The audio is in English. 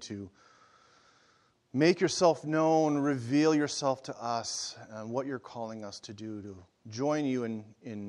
to make yourself known, reveal yourself to us, and what you're calling us to do to join you in, in,